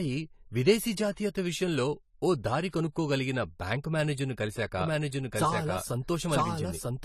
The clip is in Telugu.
విదేశీ జాతీయత విషయంలో ఓ దారి కనుక్కోగలిగిన బ్యాంక్ మేనేజర్ను కలిసాక చాలా సంతోషమనిపించింది.